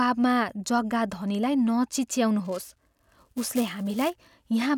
जवाबमा जग्गाधनीलाई नचिच्याउनुहोस्। उसले हामीलाई यहाँबाट